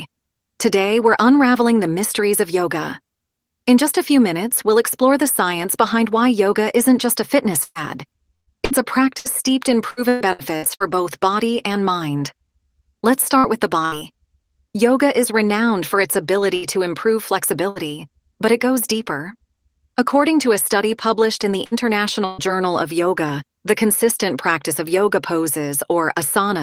Today, we're unraveling the mysteries of yoga. In just a few minutes, we'll explore the science behind why yoga isn't just a fitness fad. It's a practice steeped in proven benefits for both body and mind. Let's start with the body. Yoga is renowned for its ability to improve flexibility, but it goes deeper. According to a study published in the International Journal of Yoga, the consistent practice of yoga poses or asanas